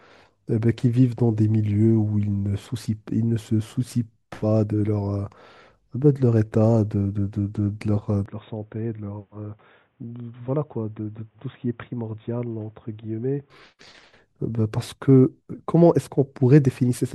euh, euh, bah, qui vivent dans des milieux où ils ne soucient, ils ne se soucient pas de leur, euh, bah, de leur état, de, de, de- de- de leur, euh, de leur santé, de leur, euh, de- voilà quoi, de, de tout ce qui est primordial, entre guillemets. Euh, bah, parce que comment est-ce qu'on pourrait définir, cette,